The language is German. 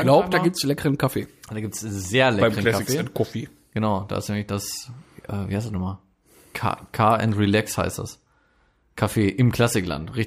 glaube, da gibt's leckeren Kaffee. Da gibt's sehr leckeren Beim Classics Kaffee. And Coffee. Genau, da ist nämlich das, äh, wie heißt das nochmal? Car, Car and Relax heißt das. Kaffee im Klassikland, richtig.